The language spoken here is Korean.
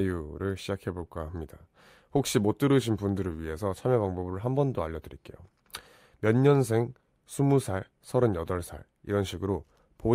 you를 시작해 볼까 합니다. 혹시 못 들으신 분들을 위해서 참여 방법을 한 번 더 알려드릴게요. 몇 년생, 20살, 38살 이런 식으로